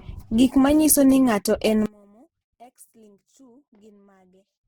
Gik manyiso ni ng'ato en momo, X-linked 2 gin mage?